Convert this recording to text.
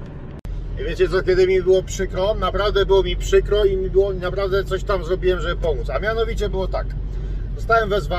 I wiecie co, kiedy mi było przykro, naprawdę było mi przykro i mi było naprawdę coś tam zrobiłem, żeby pomóc. A mianowicie było tak. Zostałem wezwany,